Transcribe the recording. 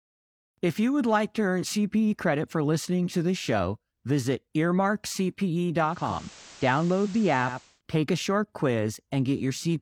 If you would like to earn CPE credit for listening to this show, visit earmarkcpe.com, download the app, take a short quiz, and get your